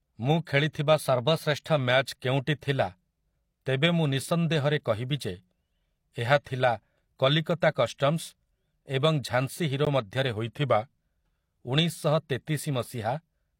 ମୁଁ ଖେଳିଥିବା ସର୍ବଶ୍ରେଷ୍ଠ ମ୍ୟାଚ କେଉଁଟି ଥିଲା, ତେବେ ମୁଁ ନିଃସନ୍ଦେହରେ କହିବି ଯେ ଏହା ଥିଲା କଲିକତା କଷ୍ଟମ୍ସ୍ ଏବଂ ଝାନ୍ସୀ ହିରୋ ମଧ୍ୟରେ ହୋଇଥିବା ଉଣେଇଶଶହତେତିଶି ମସିହା